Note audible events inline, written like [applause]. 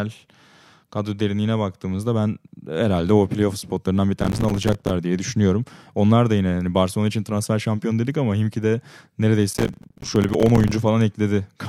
kadro derinliğine baktığımızda ben herhalde o playoff spotlarından bir tanesini alacaklar diye düşünüyorum. Onlar da yine hani Barcelona için transfer şampiyon dedik ama Himki de neredeyse şöyle bir 10 oyuncu falan ekledi [laughs]